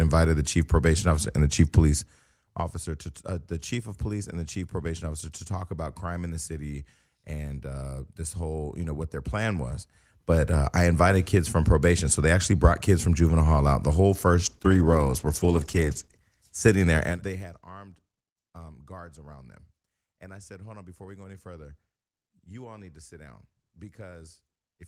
invited the chief probation officer and the chief police officer to uh, the chief of police and the chief probation officer to talk about crime in the city and uh, this whole, you know, what their plan was. But uh, I invited kids from probation. So they actually brought kids from juvenile hall out. The whole first three rows were full of kids sitting there, and they had armed um, guards around them. And I said, hold on, before we go any further, you all need to sit down because if